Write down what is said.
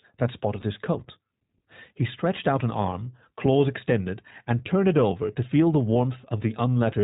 that spotted his coat. He stretched out an arm, claws extended, and turned it over to feel the warmth of the unlettered